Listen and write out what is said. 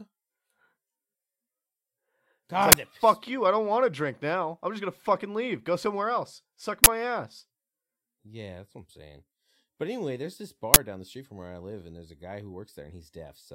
God, like, fuck you. I don't want to drink now. I'm just going to fucking leave. Go somewhere else. Suck my ass. Yeah, that's what I'm saying. But anyway, there's this bar down the street from where I live, and there's a guy who works there, and he's deaf.